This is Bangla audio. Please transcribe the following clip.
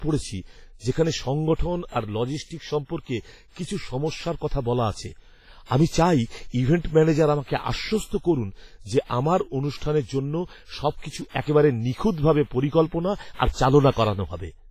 পড়েছি যেখানে সংগঠন আর লজিস্টিকস সম্পর্কে কিছু সমস্যার কথা বলা আছে। আমি চাই ইভেন্ট ম্যানেজার আমাকে আশ্বস্ত করুন যে আমার অনুষ্ঠানের জন্য সবকিছু একেবারে নিখুঁতভাবে পরিকল্পনা আর চালনা করা হবে।